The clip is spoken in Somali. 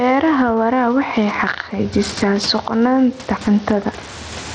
Beeraha waara waxay xaqiijisaa sugnaanta cuntada.